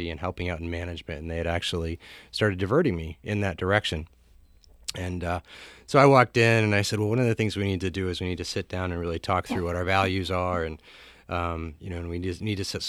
and helping out in management and they had actually started diverting me in that direction and uh, so i walked in and i said well one of the things we need to do is we need to sit down and really talk through what our values are and um, you know and we need to set